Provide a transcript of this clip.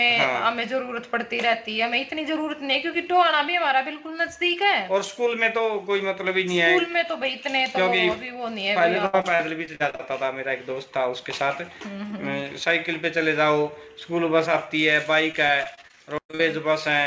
में हाँ। हमें जरूरत पड़ती रहती है हमें इतनी जरूरत नहीं क्योंकि टोहाना भी हमारा बिल्कुल नजदीक है और स्कूल में तो कोई मतलब ही नहीं है स्कूल में तो भाई इतने तो क्योंकि वो नहीं है पहले तो मैं हाँ। पैदल भी चला जाता था मेरा एक दोस्त था उसके साथ हम्म, हम्म, हम्म। साइकिल पे चले जाओ स्कूल बस आती है बाइक है रोडवेज हाँ। बस